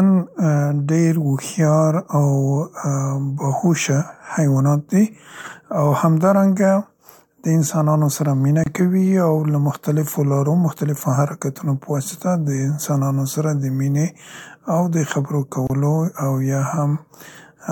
معمولاًډیر هوښیار او ا با هوشه حیوانات دي، او همدارنګه د انسانانو سره مینه کوي او له مختلفو لارو، مختلفو حرکتونو په واسطه د انسانانو سره د مینې او د خبرې کولو او یا هم